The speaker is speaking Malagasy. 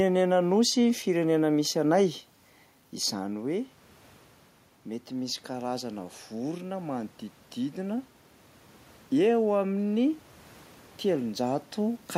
Firenana nosy ny firenena misy anay, izany hoe mety misy karazana vorona manodidididina eo amin'ny telonjato